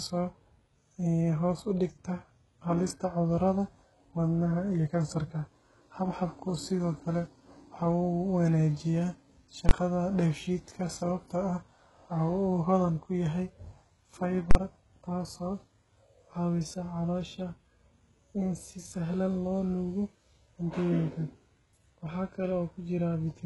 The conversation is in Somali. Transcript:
taasoo hoos u dhigta halista cudurrada wadnaha iyo kansarka. Xabxabku sidoo kale waxa uu wanaajiyaa shaqada dheef-shiidka sababtoo ah waxa uu hodan ku yahay fiber, taasoo caawisa caloosha in si sahlan loo nuugo cuntooyinka. Waxa kale oo ku jira